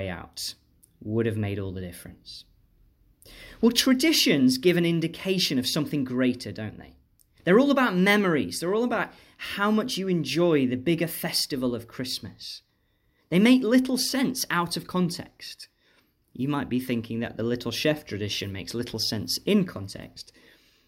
out. Would have made all the difference. Well, traditions give an indication of something greater, don't they? They're all about memories. They're all about how much you enjoy the bigger festival of Christmas. They make little sense out of context. You might be thinking that the little chef tradition makes little sense in context.